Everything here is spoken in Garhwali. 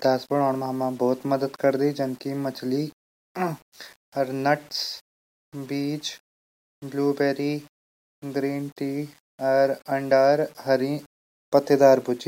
बढाण मा हमरी बहुत मदद करदिन जनकी मछली अर नटटस बीॉटश ब्लूबैरी ग्रीनटी अंडा और हरी पते दार सब्जी।